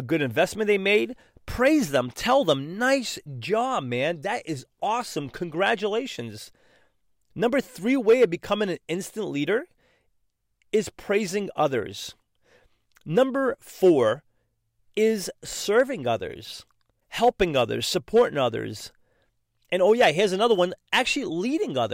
good investment they made, praise them, tell them, nice job, man. That is awesome. Congratulations. Number three way of becoming an instant leader is praising others. Number four is serving others, helping others, supporting others. And oh yeah, here's another one, actually leading